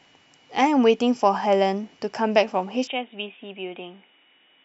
I am waiting for Helene to come back from H S B C Building